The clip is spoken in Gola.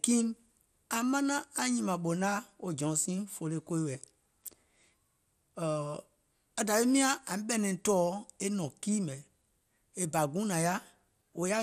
kiim, ȧŋ maŋ aŋ nyìmȧŋ ɓòò nȧŋ yaȧ wo Johnson folley quaye wɛɛ̀, aŋ dàwiim nyaŋ ȧŋ ɓɛ̀nɛ̀ŋ tɔ̀ɔ e nɔ̀ŋ kii mɛ̀, e bȧ guùŋ nȧŋ yaȧ, wò yaȧ